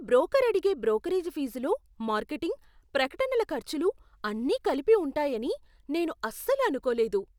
Broker అడిగే brokerage ఫీజులో marketing, ప్రకటనల ఖర్చులు అన్నీ కలిపి ఉంటాయని నేను అస్సలు అనుకోలేదు.